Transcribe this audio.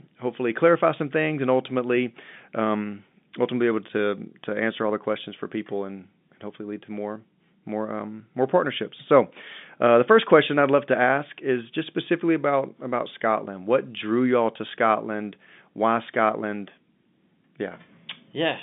hopefully clarify some things and ultimately, um, ultimately able to to answer all the questions for people and, and hopefully lead to more more um, more partnerships. So, uh, the first question I'd love to ask is just specifically about about Scotland. What drew y'all to Scotland? Why Scotland? Yeah. Yeah.